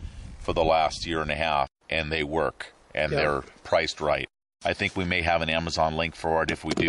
for the last year and a half, and they work and yeah. they're priced right. I think we may have an Amazon link for it. If we do,